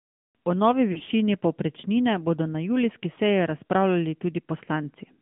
O novi višini povprečnine bodo na julijski seji razpravljali tudi poslanci.